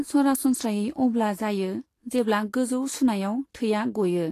सरासनस्रायै अब्ला जायो जेब्ला गोजौ सुनायाव थैया गयो।